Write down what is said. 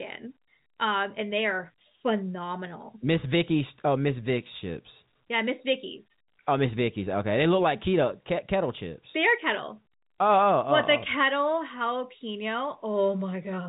in um, and they are phenomenal. Miss Vickie's, oh Miss Vicks chips. Yeah, Miss Vickie's. Oh, Miss Vickie's. Okay, they look like keto ke- kettle chips. They are kettle. Oh, oh, oh but the oh. kettle jalapeno. Oh my god.